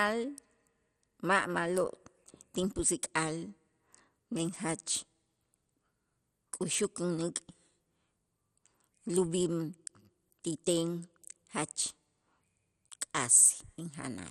ma' ma'lo' tinpusik'al men jach k'uxuk innok' lub'ij ti ten jach k'as injanal,